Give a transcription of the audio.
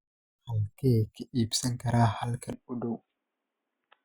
halkee ka iibsan karaa halkan dhow